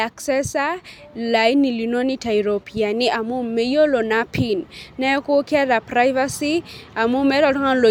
aiksesa ilo aini lino nitai iropiyiani amu meyiolo naa pin neeku keeta privacy amu meeta oltung'ani